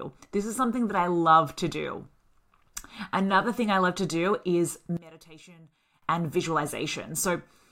This is something that I love to do. Another thing I love to do is meditation and visualization. So,